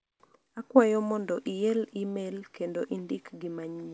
Akwayo mondo iel imel kendo indik gi manyien.